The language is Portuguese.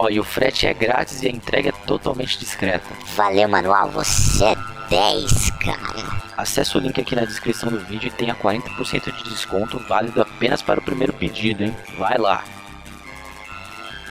oh, e o frete é grátis e a entrega é totalmente discreta. Valeu, Manual, você é 10, cara. Acesse o link aqui na descrição do vídeo e tenha 40% de desconto válido apenas para o primeiro pedido, hein? Vai lá.